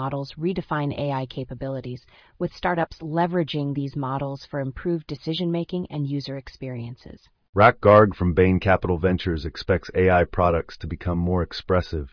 models redefine AI capabilities, with startups leveraging these models for improved decision-making and user experiences. Rak Garg from Bain Capital Ventures expects AI products to become more expressive,